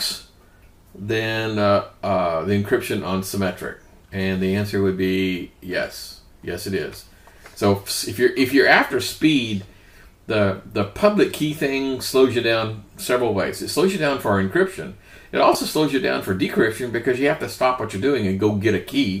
than uh, uh, the encryption on symmetric? And the answer would be yes. Yes, it is. So if you're if you're after speed, the the public key thing slows you down several ways. It slows you down for encryption. It also slows you down for decryption because you have to stop what you're doing and go get a key